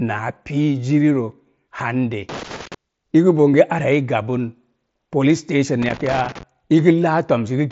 naa pii ziriro hande ikə bonge ara i gabun polis stesonak yaa, ikə laa to̱ms ikə